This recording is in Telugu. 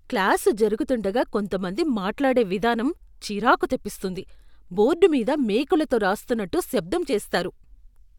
క్లాసు జరుగుతుండగా కొంత మంది మాట్లాడే విధానం చిరాకు తెప్పిస్తుంది, బోర్డు మీద మేకులతో రాస్తున్నట్టు శబ్దం చేస్తారు.